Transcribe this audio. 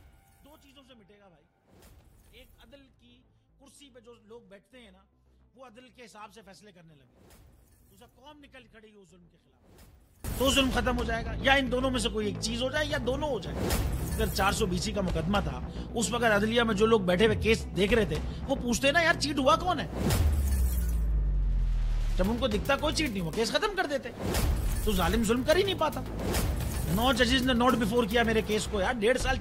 लिए दो चीजों से मिटेगा भाई एक अदल की कुर्सी पे जो लोग बैठते हैं ना वो अदल के हिसाब से फैसले करने लगे दूसरा कौम निकल खड़ेगी उस जुल्म के खिलाफ तो जुल्म खत्म हो जाएगा या इन दोनों में से कोई एक चीज हो जाए या दोनों हो जाए अगर चार सौ बीसी का मुकदमा था उस वक्त अदलिया में जो लोग बैठे हुए केस देख रहे थे वो पूछते ना यार चीट हुआ कौन है जब उनको दिखता कोई चीट नहीं वो केस खत्म कर देते तो जालिम जुल्म कर ही नहीं पाता नौ जजेज ने नोट बिफोर किया मेरे केस को यार डेढ़ साल